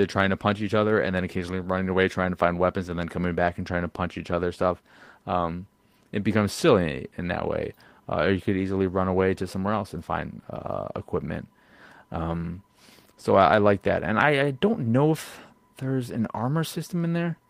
trying to punch each other and then occasionally running away trying to find weapons and then coming back and trying to punch each other stuff. Um, it becomes silly in that way. Uh, or you could easily run away to somewhere else and find uh, equipment. Um, so I, I, like that. And I, I don't know if there's an armor system in there,